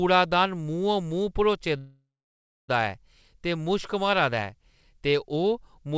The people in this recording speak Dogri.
कूड़ादान मूंहों-मूंह् भरोचे दा ऐ ते मुश्क मारा दा ऐ ते ओह्